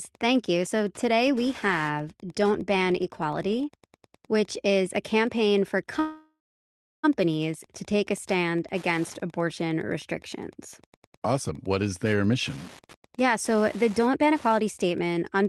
Thank you. So today we have Don't Ban Equality which is a campaign for companies to take a stand against abortion restrictions. Awesome. What is their mission? Yeah, so the Don't Ban Equality statement